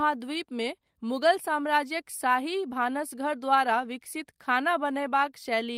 उपमहाद्वीपमे मुगल साम्राज्यक शाही भानसघर द्वारा विकसित खाना बनयबाक शैली